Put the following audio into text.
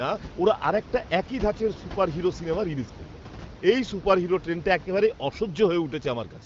না ওরা আরেকটা একই ধাঁচের সুপারহিরো সিনেমা রিলিজ করল। এই সুপারহিরো ট্রেন্ডটা একেবারে অসহ্য হয়ে উঠেছে আমার কাছে।